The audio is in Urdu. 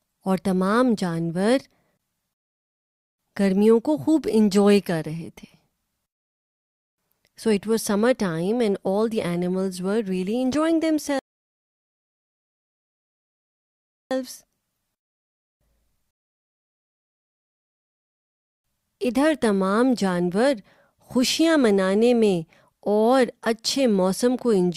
اور تمام جانور گرمیوں کو خوب انجوائے کر رہے تھے so it was summer time and all the animals were really enjoying themselves ادھر تمام جانور خوشیاں منانے میں اور اچھے موسم کو